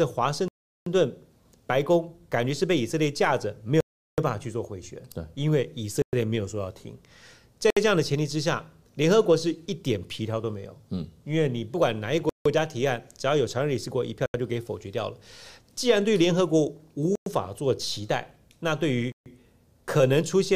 华盛顿白宫感觉是被以色列架着，没有办法去做回旋。对，因为以色列没有说要停，在这样的前提之下。联合国是一点皮条都没有，嗯，因为你不管哪一国家提案，只要有常任理事国一票就给否决掉了。既然对联合国无法做期待，那对于可能出现